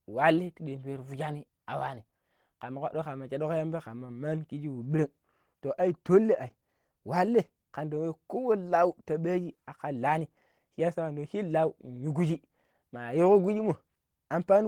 wahalai ta dian ta fushani a wanim kama kwadugo kama shadu yamba kan man kishi wa ɓiran too ai doole ai wahalai kan da wa kowani lau ta baji akka lani shiyasa kan di wa sha lau n yu kuji ma yigo kushinmo ampni